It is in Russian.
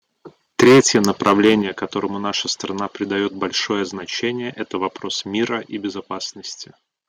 Третье направление, которому наша страна придает большое значение, — это вопрос мира и безопасности.